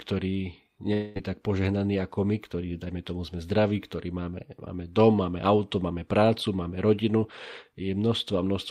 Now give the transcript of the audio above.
ktorí neboli tak požehnaní ako my, ktorí, dajme tomu, sme zdraví, ktorí máme, máme dom, máme auto, máme prácu, máme rodinu. Je množstvo a množstvo